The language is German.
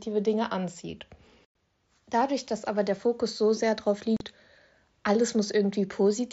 Dinge anzieht. Dadurch, dass aber der Fokus so sehr darauf liegt, alles muss irgendwie positiv